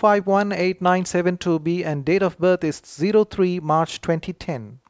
five one eight nine seven two B and date of birth is zero three March twenty ten